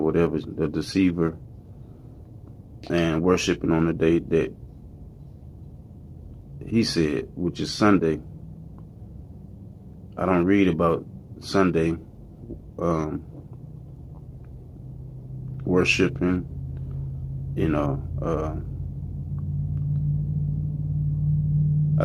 whatever, the deceiver, and worshiping on the day that He said, which is Sunday. I don't read about Sunday. Um, worshiping, you know. Uh, I